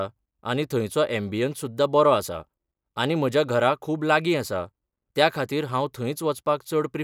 आनी थंयचो एम्बियंस सुद्दां बरो आसा आनी म्हज्या घरा खूब लागीं आसा त्या खातीर हांव थंयच वचपाक चड